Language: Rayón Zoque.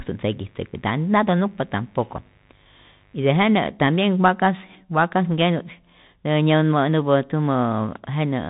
musä't seguitzäkä, tambien ntatä nukpa tampoco y tejenä tambien wakas wakas nkenu't nä nyämä'nupä tumä jenä